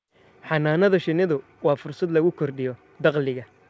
Xannaanada shinnidu waa fursad lagu kordhiyo dakhliga.